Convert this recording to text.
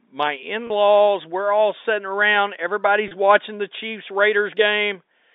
my in laws. We're all sitting around. Everybody's watching the Chiefs Raiders game.